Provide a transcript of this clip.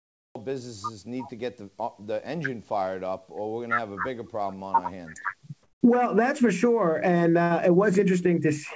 businesses need to get the, uh, the engine fired up or we're going to have a bigger problem on our hands. Well, that's for sure. And uh, it was interesting to see